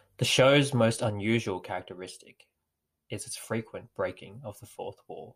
The show's most unusual characteristic is its frequent breaking of the fourth wall.